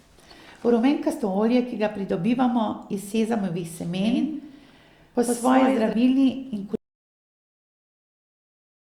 Rumenkasto olje, ki ga pridobivamo iz sezamovih semen, po svoji zdravilni in